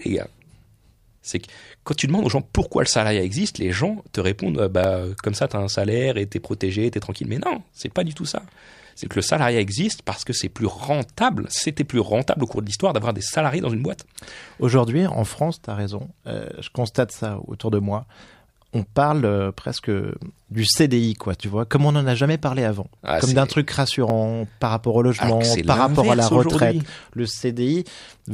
les gars. C'est que quand tu demandes aux gens pourquoi le salariat existe, les gens te répondent ah, bah, Comme ça, tu as un salaire et tu es protégé, tu es tranquille. Mais non, c'est pas du tout ça. C'est que le salariat existe parce que c'est plus rentable. C'était plus rentable au cours de l'histoire d'avoir des salariés dans une boîte. Aujourd'hui, en France, tu as raison. Euh, je constate ça autour de moi on parle euh, presque du CDI, quoi, tu vois, comme on n'en a jamais parlé avant, ah, comme d'un truc rassurant par rapport au logement, par rapport à la retraite. Le CDI